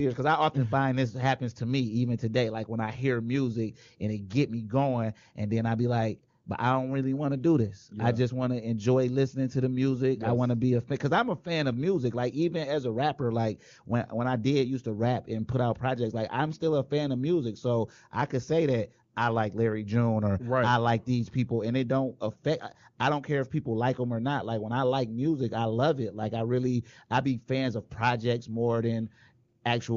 years because I often find this happens to me even today. Like when I hear music and it get me going, and then I be like but I don't really want to do this. Yeah. I just want to enjoy listening to the music. Yes. I want to be a fan because I'm a fan of music. Like even as a rapper, like when when I did used to rap and put out projects, like I'm still a fan of music. So I could say that I like Larry June or right. I like these people, and it don't affect. I don't care if people like them or not. Like when I like music, I love it. Like I really, I be fans of projects more than actual